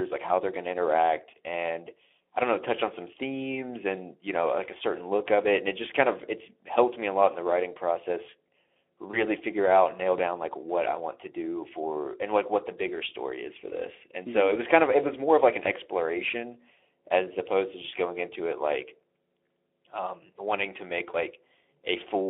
like how they're going to interact and i don't know touch on some themes and you know like a certain look of it and it just kind of it's helped me a lot in the writing process really figure out nail down like what i want to do for and like what the bigger story is for this and so mm-hmm. it was kind of it was more of like an exploration as opposed to just going into it like um, wanting to make like a